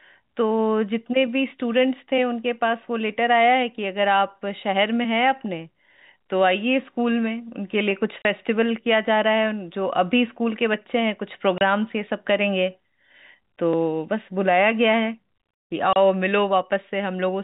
तो जितने भी स्टूडेंट्स थे उनके पास वो लेटर आया है कि अगर आप शहर में हैं अपने तो आइए स्कूल में उनके लिए कुछ फेस्टिवल किया जा रहा है उन- जो अभी स्कूल के बच्चे हैं कुछ प्रोग्राम्स ये सब करेंगे तो बस बुलाया गया है कि आओ मिलो वापस से हम लोगों